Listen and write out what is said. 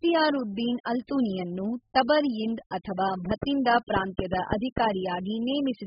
ಇಖ್ತಿಯಾರ್ ಉದ್ ದೀನ್ ಅಲ್ತೂನಿಯನ್ನು ತಬರ್ ಯಿಂದ್ ಅಥವಾ ಭತಿಂದ ಪ್ರಾಂತ್ಯದ ಅಧಿಕಾರಿಯಾಗಿ ನೇಮಿಸಿದಳು.